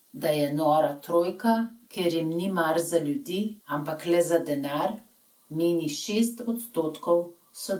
Da je nora trojka, ker ji ni mar za ljudi, ampak le za denar, meni šest odstotkov